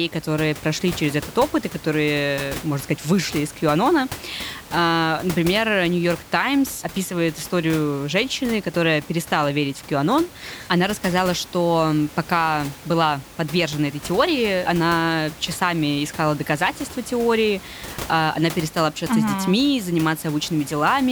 которые прошли через этот опыт и которые, можно сказать, вышли из QAnon. А, например, New York Times описывает историю женщины, которая перестала верить в QAnon. Она рассказала, что пока была подвержена этой теории, она часами искала доказательства теории, а, она перестала общаться uh-huh. с детьми, заниматься обычными делами,